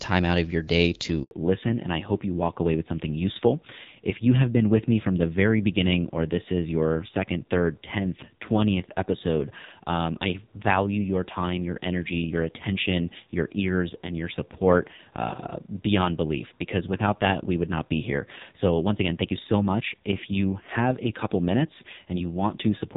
time out of your day to listen and I hope you walk away with something useful. If you have been with me from the very beginning or this is your second, third, tenth 20th episode. Um, I value your time, your energy, your attention, your ears, and your support uh, beyond belief because without that, we would not be here. So, once again, thank you so much. If you have a couple minutes and you want to support